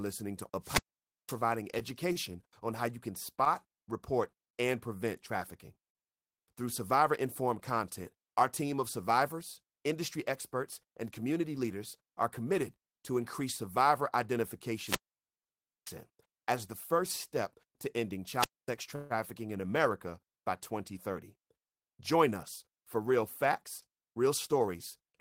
listening to a providing education on how you can spot, report, and prevent trafficking. Through survivor informed content, our team of survivors, industry experts, and community leaders are committed to increase survivor identification as the first step to ending child sex trafficking in America by 2030. Join us for real facts, real stories,